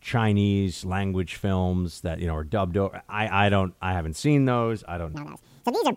Chinese language films that you know are dubbed over. I I don't I haven't seen those. I don't know those. So these are